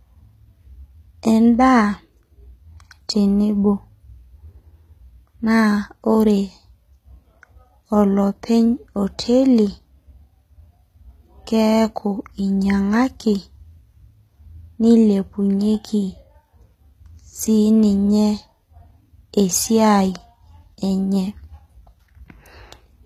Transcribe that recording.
endaa tenebo. Ore olpeny enkoteli keaku enyiangaki neilepunyieki siininye esiai enye.